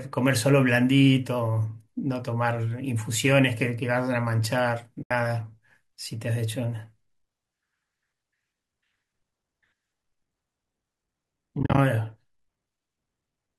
comer solo blandito, no tomar infusiones que, que vayan a manchar, nada, si te has hecho una. No, no.